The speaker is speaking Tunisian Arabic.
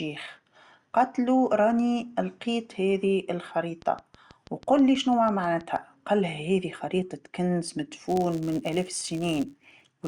الشيخ، قاتلو راني لقيت هادي الخريطه وقلي شنوا معنتها، قالها هادي خريطة كنز مدفون من آلاف السنين،